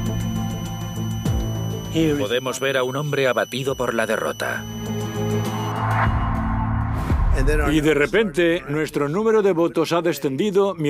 podemos ver a un hombre abatido por la derrota. Y de repente nuestro número de votos ha descendido